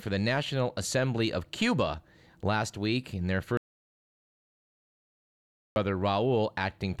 for the National Assembly of Cuba last week in their first brother Raul acting